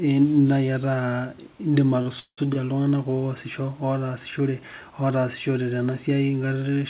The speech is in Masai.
naaji ataa edim atusuja iltung'ana otasishote Tena siai enkata